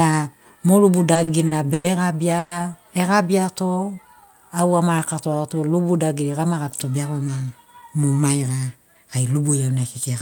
gia mo rubu dagina begabia egabiato au ama rakatogato lubu dagiri gama gabito beagoma mu maiga gai lubu iaunai kekei